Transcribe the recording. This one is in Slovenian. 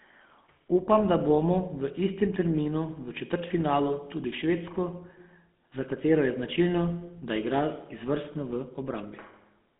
Upam, da bomo v istem terminu v četrtfinalu tudi Švedsko, za katero je značilno, da igra izvrstno v obrambi.